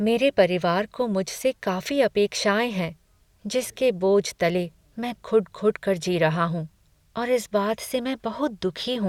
मेरे परिवार को मुझसे काफी अपेक्षाएं है जिसके बोझ तले मैं घुट घुट कर जी रहा हूँ और इस बात से मैं बहुत दुखी हूँ।